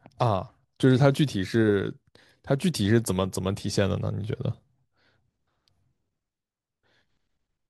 啊，就是它具体是它具体是怎么怎么体现的呢？你觉得？